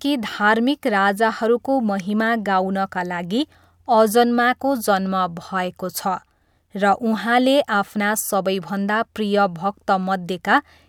कि धार्मिक राजाहरूको महिमा गाउनका लागि अजन्माको जन्म भएको छ र उहाँले आफ्ना सबैभन्दा प्रिय भक्तमध्येका